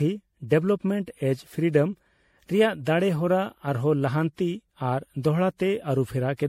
'development as freedom' ᱨᱮᱱᱟᱜ ᱫᱟᱲᱮ ᱦᱚᱨᱟ ᱟᱨᱦᱚᱸ ᱞᱟᱦᱟᱱᱛᱤ ᱟᱨ ᱫᱚᱦᱲᱟᱛᱮ ᱟᱹᱨᱩᱯᱷᱮᱨᱟ